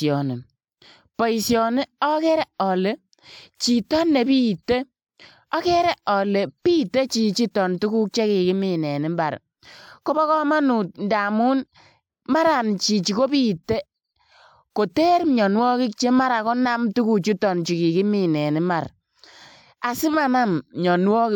boisioni okere ole chito nebite okere ole bite chichiton tuguk chekikimin en imbar kobokomonut ndamun imbarani chichi kobite koter mionuokik chemaran konam tuguchu kikimin en imbar asimanam mionuokik